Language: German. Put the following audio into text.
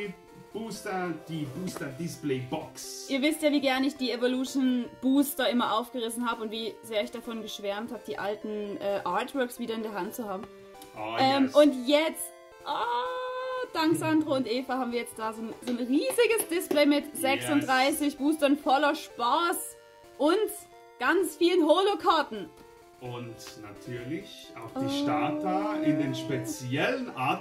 Die Booster, die Booster Display Box. Ihr wisst ja, wie gerne ich die Evolution Booster immer aufgerissen habe und wie sehr ich davon geschwärmt habe, die alten äh, Artworks wieder in der Hand zu haben. Oh, ähm, yes. Und jetzt, oh, dank Sandro und Eva haben wir jetzt da so ein, so ein riesiges Display mit 36 yes. Boostern voller Spaß und ganz vielen Holokarten. Und natürlich auch die oh. Starter in den speziellen